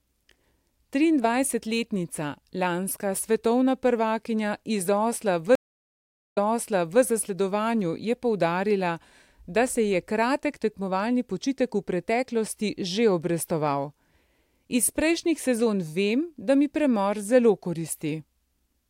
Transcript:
Triindvajsetletnica, lanska svetovna prvakinja iz Osla v zasledovanju, je poudarila, da se ji je kratek tekmovalni počitek v preteklosti že obrestoval: 'Iz prejšnjih sezon vem, da mi premor zelo koristi.